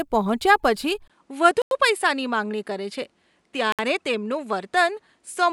પહોંચ્યા પછી વધુ પૈસાની માંગણી કરે છે, ત્યારે તેમનું વર્તન